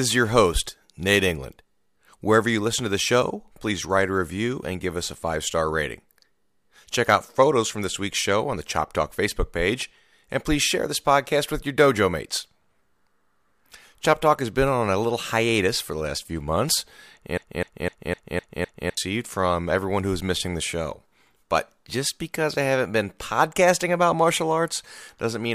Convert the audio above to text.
is your host, Nate England. Wherever you listen to the show, please write a review and give us a five star rating. Check out photos from this week's show on the Chop Talk Facebook page, and please share this podcast with your dojo mates. Chop Talk has been on a little hiatus for the last few months, and received from everyone who is missing the show. But just because I haven't been podcasting about martial arts doesn't mean